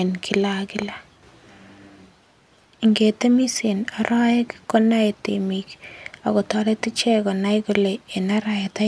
en kila kila ngetemis en oroek konoei temik akotoret ichek konai kole in arawet